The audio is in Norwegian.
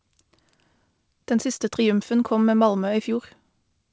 Den siste triumfen kom med Malmö i fjor.